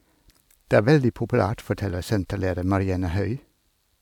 Det er veldig populært, forteller senterleder Marianne Høi.